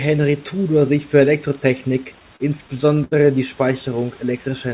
Henri Tudor sich für Elektrotechnik, insbesondere die Speicherung elektrischer